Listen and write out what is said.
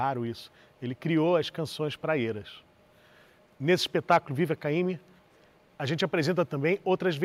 raro isso. Ele criou as canções praieiras. Nesse espetáculo Viva Caime, a gente apresenta também outras